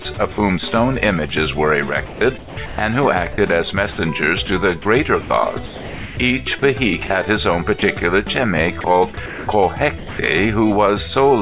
of whom stone images were erected, and who acted as messengers to the greater gods. Each Behique had his own particular Chemi called Kohexi, who was solely